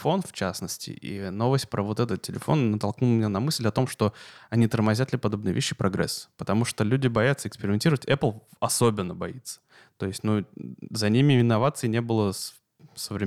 iPhone в частности, и новость про вот этот телефон натолкнула меня на мысль о том, что они тормозят ли подобные вещи прогресс. Потому что люди боятся экспериментировать, Apple особенно боится. То есть, ну, за ними инноваций не было с, со